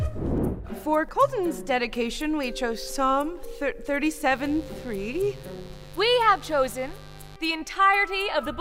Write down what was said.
For Colton's dedication, we chose Psalm 37 3. We have chosen the entirety of the